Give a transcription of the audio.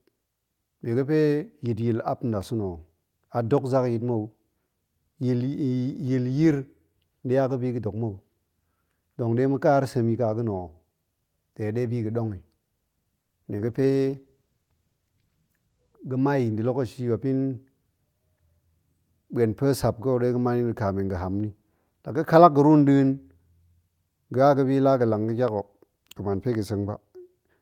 nnie ga̱pe yit yil ap nɗasa̱na̱ ho, a dok zakyit mou, yil yir nɗe a ga̱bi ga̱dok mou, ɗong ɗe ma̱kaar sem yi ka ga̱na̱ ho, de ɗe bi ga̱ɗong yi, ga̱pe ga̱ma, nda̱ lokaci muop yin ɓuen pue sap ga̱ ɗe ga̱man yi kamin ga̱hamni, la ga kallak ga̱ru nɗa̱a̱n ga̱ a ga̱bi laa ga̱ lang ga̱tyak ho, ga̱man pe ga̱seng ba,